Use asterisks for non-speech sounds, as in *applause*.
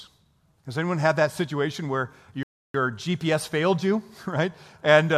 Has anyone had that situation where your GPS failed you, *laughs* right? And